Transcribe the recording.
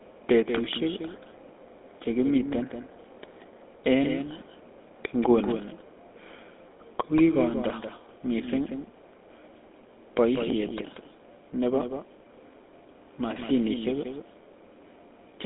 Betusiek chekimiten en nguni ko kikondoo missing boisiet nebo moshinisiek